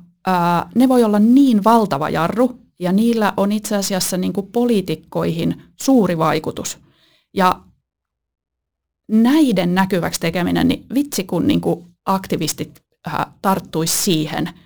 ää, ne voi olla niin valtava jarru, ja niillä on itse asiassa niin kuin poliitikkoihin suuri vaikutus. Ja näiden näkyväksi tekeminen, niin vitsi kun niin kuin aktivistit ää, tarttuisi siihen